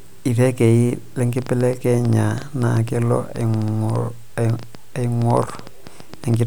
irekei lekibelekenya naa kelo ainguro